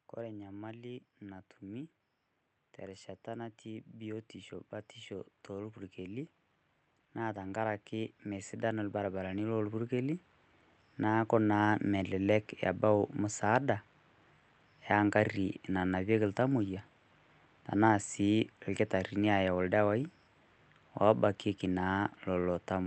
Kore enyamali natumii terishata natii biotisho batisho too purkeli naa tenkaraki mme sidan ilbarabarani loo purkeli neeku naa metumi msaada egarri nanapieki iltamoyia tenaa sii ilkitarrini aayau ildawaii loobakieki naa lelo